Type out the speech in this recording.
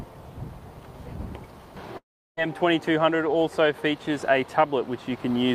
BM2200 also features a tablet which you can use